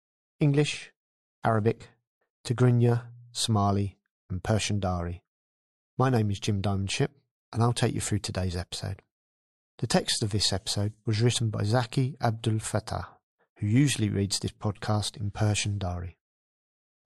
English, Arabic, Tigrinya, Somali, and Persian Dari. My name is Jim Diamond-Shipp, and I'll take you through today's episode. The text of this episode was written by Zaki Abdulfatah, who usually reads this podcast in Persian Dari.